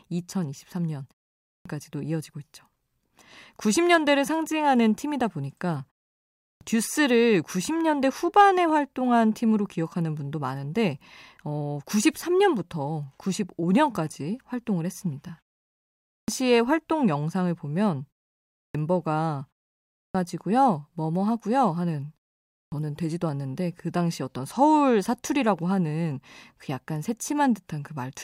2023년 지금까지도 이어지고 있죠. 90년대를 상징하는 팀이다 보니까 듀스를 90년대 후반에 활동한 팀으로 기억하는 분도 많은데 어, 93년부터 95년까지 활동을 했습니다. 당시의 활동 영상을 보면 멤버가 그래가지고요, 뭐뭐 하고요 하는, 아, 저는 되지도 않는데 그 당시 어떤 서울 사투리라고 하는 그 약간 새침한 듯한 그 말투